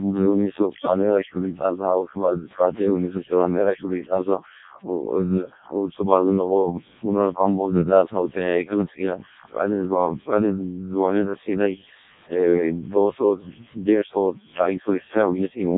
انیسوپیچانوین وچ شروع کیتے گئے سن۔ اُس دے بعد چاچا 1994 وچ شروع ہویا سی۔ اُس دے بعد توں اُنہاں دا کم بہت زیادہ ہے۔ پہلے پہلے زمانے وچ سلائی، دو سو، ڈیڑھ سو، ڈھائی سو، ایس طرح دی چیزیں